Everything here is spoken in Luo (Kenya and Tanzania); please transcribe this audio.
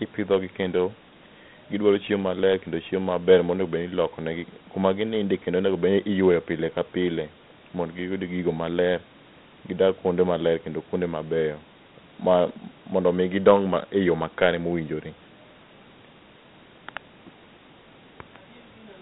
ipidho gi ,kendo gidwaro chiemo maler kendo chiemo maber monego bedni iloko negi kuma gininde kendo onego bed ni iyweyo pile ka pile, mondo giyud gigo maler, gidag kuonde maler kendo kuonde mabeyo, mondo mii gidong e yo makare mowinjore.